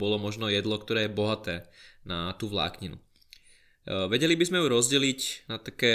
bolo možno jedlo, ktoré je bohaté na tú vlákninu. Eh, vedeli by sme ju rozdeliť na také